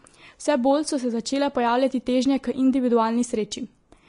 Vse bolj so se začele pojavljati težnje k individualni sreči.